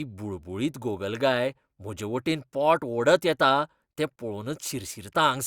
बुळबुळीत गोगलगाय म्हजेवटेन पोट ओडत येता तें पळोवनच शिरशिरता आंग